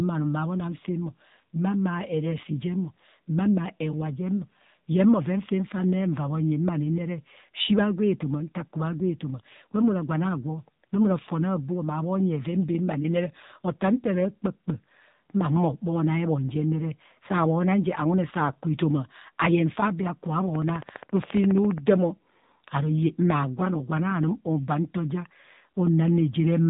anum bha bho nang fam o. Mma maa eresi jem o, mma maa ewa jem o, yem bhoven fam faa rep nva bho nyim ma ni re re, shii bha gwo etoma nta gu bha gwo etoma, gwen ora gwan agwo, gwen ara fon a boọ maa bho nyi bheven bann nna ni re re, ota nta ra kpa kpa maa humo bho na ebom je nere. Saa bho na je awune saa ku etoma ayeng fa abee akubo bho na rofem rodam aro iye mmaa gwan, gwan anum oba nto ja unang reje